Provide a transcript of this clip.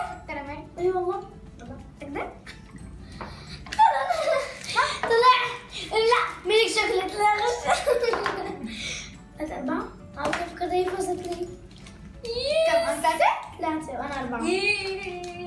كراميل اي والله متأكدة؟ طلع لا ملك شوكليت لا غش ثلاث أربعة أول فكرة هي فزت لي كم أنت ثلاثة وأنا أربعة يلا